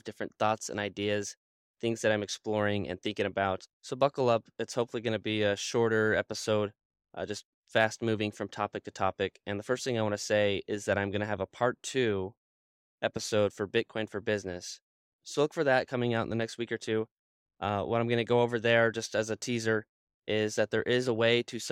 different thoughts and ideas, things that I'm exploring and thinking about. So buckle up. It's hopefully going to be a shorter episode, uh, just fast moving from topic to topic. And the first thing I want to say is that I'm going to have a part two episode for Bitcoin for Business. So look for that coming out in the next week or two. Uh, what I'm going to go over there, just as a teaser, is that there is a way to